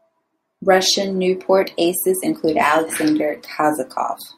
Russian Nieuport aces include Alexander Kazakov.